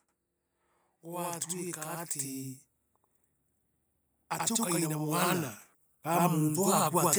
gwatwika ati, atiukari na mwana, ka muntu uu aakua atina